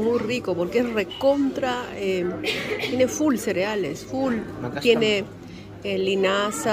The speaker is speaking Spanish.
muy rico porque es recontra, eh, tiene full cereales, full, tiene eh, linaza,